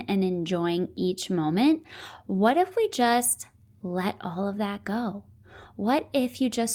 and enjoying each moment? What if we just let all of that go? What if you just